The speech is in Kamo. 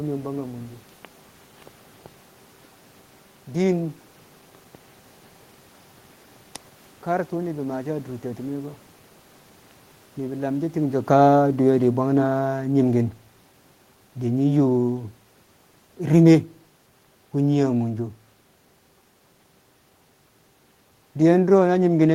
mi̱ mbwang a munsho̱, din kar tu̱u̱ ni̱bi̱ maasha dur te̱tɪme̱ ko̱ ni̱bi̱ lam shi̱ ti̱ng so̱ ka kadi̱we̱ di̱ bwang na nyi̱mki̱n di̱ nyi̱ yon rime wu̱ nyi̱ a munsho, diyen du̱ro̱ na nyi̱mki̱n